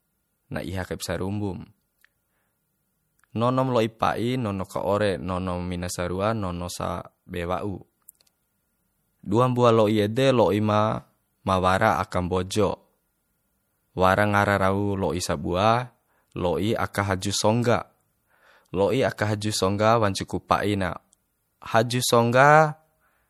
na iha kaib sarumbum nonom lo'i pa'i nono ka ore nonom mina sarua nono sa be wa'u dua mbua lo'i ede lo'i ma wara aka mbojo wara ngara rau lo'i sabua lo'i aka haju songga lo'i aka haju songga wancu ku pa'i na haju songga